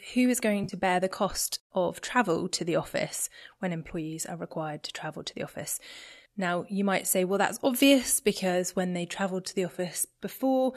who is going to bear the cost of travel to the office when employees are required to travel to the office. Now, you might say, well, that's obvious because when they travelled to the office before,